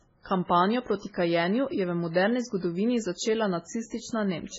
Kampanjo proti kajenju je v moderni zgodovini začela nacistična Nemčija.